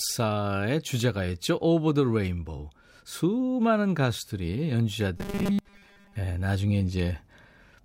마법사의 주제가였죠. Over the Rainbow. 수많은 가수들이, 연주자들이, 예, 나중에 이제